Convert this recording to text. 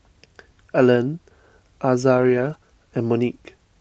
Ellen Azaria and Monique